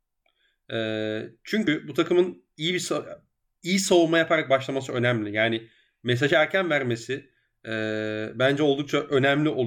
E, çünkü bu takımın iyi bir iyi savunma yaparak başlaması önemli. Yani mesajı erken vermesi e, bence oldukça önemli